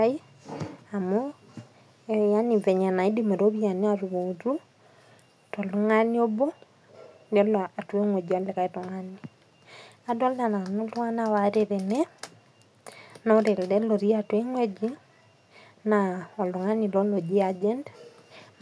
amu, yani venye naidim iropiyiani atupukutu, toltung'ani obo nelo eng'oji olikae tung'ani. Adolta nanu iltung'anak waare tene, nore elde lotii atua eng'ueji, naa oltung'ani ilo loji argent,